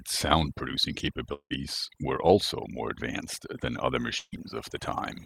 sound-producing capabilities were also more advanced than other machines of the time.